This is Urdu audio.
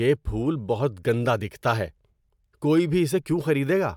پھول بہت گندا دکھتا ہے۔ کوئی بھی اسے کیوں خریدے گا؟